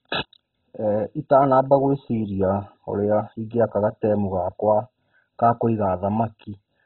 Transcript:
Ee itanamba gwĩciria ũrĩa ingĩaka gatemu gakwa ga kũĩga thamakĩ